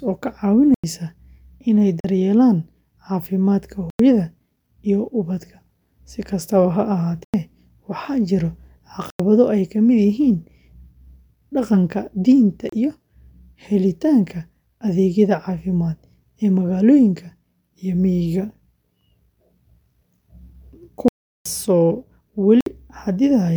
ka caawisa inay daryeelaan caafimaadka hooyada iyo ubadka. Si kastaba ha ahaatee, waxaa jira caqabado ay ka mid yihiin dhaqanka, diinta, iyo helitaanka adeegyada caafimaad ee magaalooyinka iyo miyiga, kuwaasoo weli xaddidaya